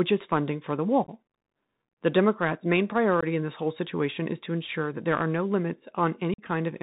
which is funding for the wall. The Democrats' main priority in this whole situation is to ensure that there are no limits on any kind of